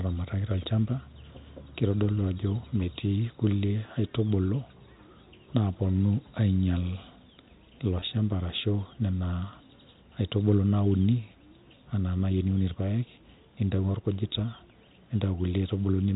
nataramataki tolchamba kitodolu ajo, metii nkulie aitubulu naaponu ainyial ilo shamba arashu nena aitubulu nauni. Enaa naaji teniun ilpaek nintayio olkujita nintayu nkulie aitubulu